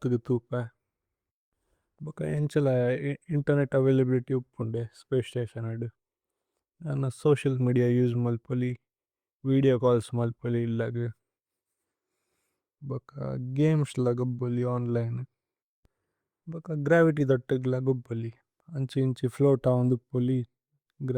ഗ ഥുപ। ഭക ഏന്ഛല। ഇന്തേര്നേത് അവൈലബിലിത്യ് ഉപ്പോന്ദേ സ്പചേ സ്തതിഓന്। അദു അന സോചിഅല് മേദിഅ ഉസേ മല്പ ലി വിദേഓ ചല്ല്സ്। മല്പ ലി ഭക ഗമേസ് ലഗപ് ബലി ഓന്ലിനേ ഭക। ഗ്രവിത്യ് ദത്ത ലഗപ് ബലി। അന്ഛി ഏന്ഛി ഫ്ലോഅത്। അഓന്ദു പലി